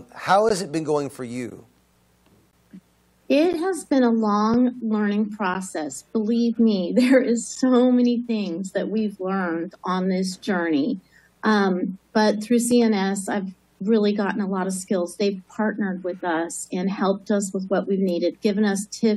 how has it been going for you? It has been a long learning process. Believe me, there is so many things that we've learned on this journey. Um, but through CNS, I've really gotten a lot of skills. They've partnered with us and helped us with what we've needed, given us tips,